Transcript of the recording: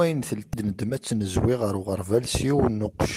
telteyyam, tt-id-neddem, ad tt-nezwi ɣer uɣerbal, s yiwen n uqeccaḍ